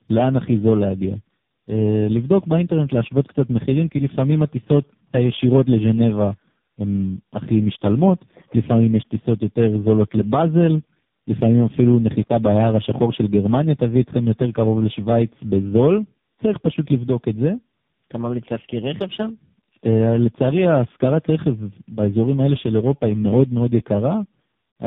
לאן הכי זול להגיע. אה, לבדוק באינטרנט, להשוות קצת מחירים, כי לפעמים הטיסות הישירות לז'נבה הן הכי משתלמות, לפעמים יש טיסות יותר זולות לבאזל, לפעמים אפילו נחיתה ביער השחור של גרמניה תביא אתכם יותר קרוב לשוויץ בזול. צריך פשוט לבדוק את זה. אתה ממליץ להשכיר רכב שם? Uh, לצערי, השכרת רכב באזורים האלה של אירופה היא מאוד מאוד יקרה,